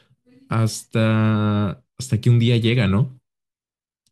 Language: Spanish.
hasta, hasta que un día llega, ¿no?